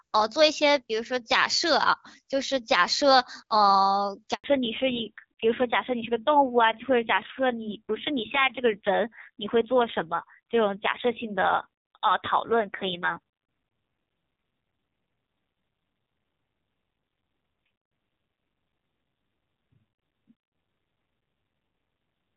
呃，做一些，比如说假设啊，就是假设，呃，假设你是一，比如说假设你是个动物啊，或者假设你不是你现在这个人，你会做什么？这种假设性的，呃，讨论可以吗？